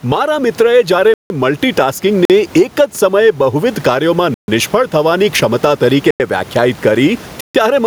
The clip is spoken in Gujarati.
મારા મિત્રએ જ્યારે મલ્ટી ટાસ્કિંગને એક જ સમયે બહુવિધ કાર્યોમાં નિષ્ફળ થવાની ક્ષમતા તરીકે વ્યાખ્યાયિત કરી, ત્યારે